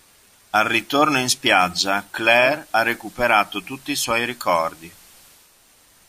Al ritorno in spiaggia Claire ha recuperato tutti i suoi ricordi.